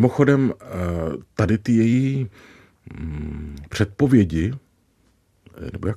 Mimochodem, eh, tady ty její mm, předpovědi, nebo jak